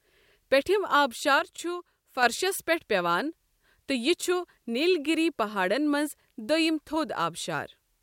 پیٚٹھم آبشار چھ فرشس پیٹھ پیوان تہٕ یہِ چھٗ نیل گری پہاڈ ن منز دوٚیم تھوٚد آبشار ۔